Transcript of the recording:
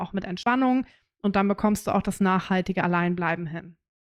auch mit Entspannung und dann bekommst du auch das nachhaltige Alleinbleiben hin.